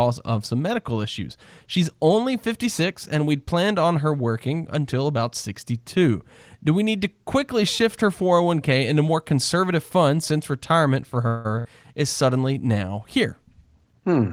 of some medical issues. She's only 50 56, and we'd planned on her working until about 62. Do we need to quickly shift her 401k into more conservative funds since retirement for her is suddenly now here? Hmm.